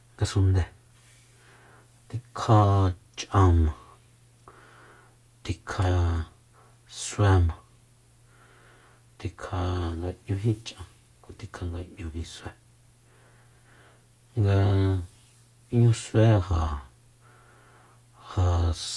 ngasunde tikja ch'anma tikja suéma tjika nga 'ñúji ch'an ku tikja nga 'ñúji sué nga 'ñu sué ja- ja